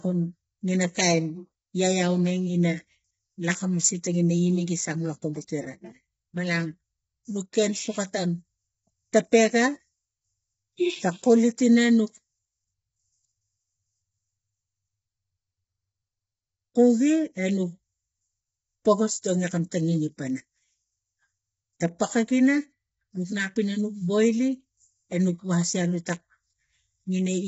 tokun ina kain yaya oneng ina lakmus itingina enes gi sang la kolutara malang tepega ta kulut ene kuui enuk pokos tane kam tivi pana ga pakik gina woknap ina nuk boile enuk wase anitok ina